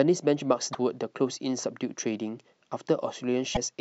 benchmarks toward the close in subdued trading after Australian shares